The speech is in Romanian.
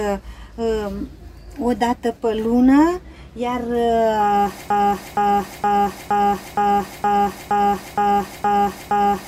o dată pe lună, iar uh,